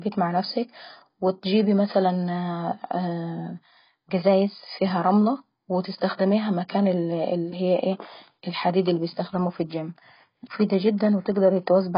البيت مع نفسك وتجيبي مثلا قزايز فيها رملة وتستخدميها بكان اللي هي ايه الحديد اللي بيستخدموه ف الجيم. مفيدة جدا وتقدري تواظبي